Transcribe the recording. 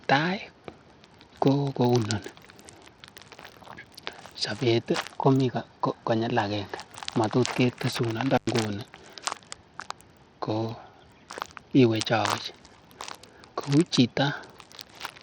Netai: ko kou inoni; sobet komi konyil agenge motot ketesun, nda nguni iwechowech kou chito